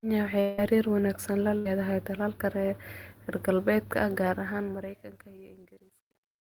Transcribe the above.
Kenya waxay xiriir wanaagsan la lahayd dalalka reer galbeedka, gaar ahaan Maraykanka iyo Ingiriiska.